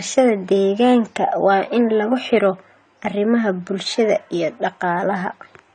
deegaanka waa in lagu xiro arrimaha bulshada iyo dhaqaalaha.